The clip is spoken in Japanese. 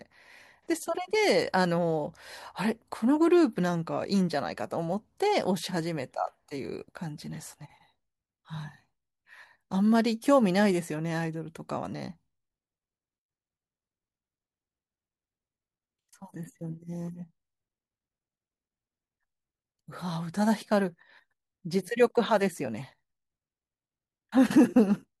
で、それで、あの、あれ、このグループなんかいいんじゃないかと思って推し始めたっていう感じですね。はい。あんまり興味ないですよね、アイドルとかはね。そうですよね。うわぁ、宇多田ヒカル、実力派ですよね。